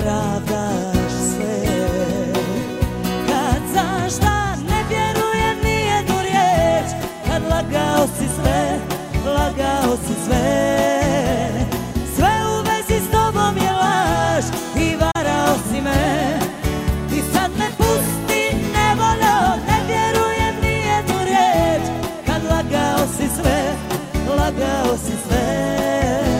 pravdaš sve